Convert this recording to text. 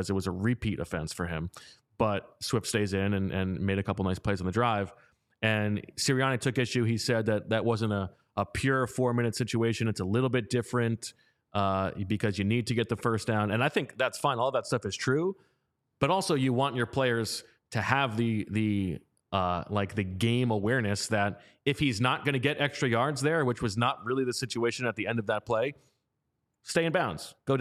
it was a repeat offense for him. But Swift stays in and, and made a couple nice plays on the drive. And Sirianni took issue. He said that that wasn't a, a pure four minute situation. It's a little bit different uh, because you need to get the first down. And I think that's fine. All that stuff is true. But also, you want your players to have the the uh, like the game awareness that if he's not going to get extra yards there, which was not really the situation at the end of that play, stay in bounds, go